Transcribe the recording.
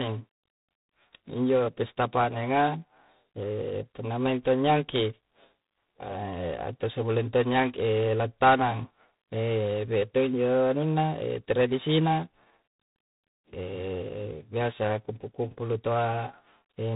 Injo pesta panengnga, punna maing taua anyangki atau sebelum taua anyangki atau sebelum lattanang rie' to injo anunna e tradisi na. biasa kumpu'-kumpulu taua e